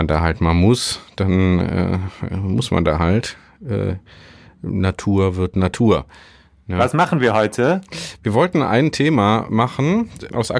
da halt mal muss, dann äh, muss man da halt. Äh, Natur wird Natur. Ja. Ne? Was machen wir heute? Wir wollten ein Thema machen aus